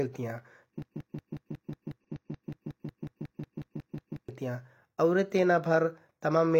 मिलतियाँ । मिलतियाँ, औरे तेनाभर तमाम